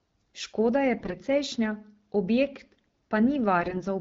Škoda je precejšnja, objekt pa ni varen za